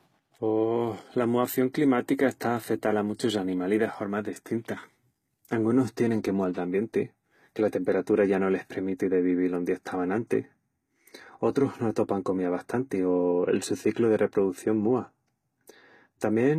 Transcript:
Pos... la muación climática está a afetal a muchus animalis de hormas destintas. Angunus tienin que mual d'ambienti... que la temperatura ya no les premiti de vivil ondi estavan antis. Otrus no atopan comía bastanti o el su ciclu de reprodución múa. Tamién